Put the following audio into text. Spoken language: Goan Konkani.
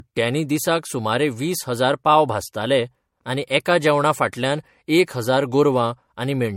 भट्ट्यानी दिसाक सुमारे वीस हजार पाव भाजताले आनी एका जेवणां फाटल्यान एक हजार गोरवां आनी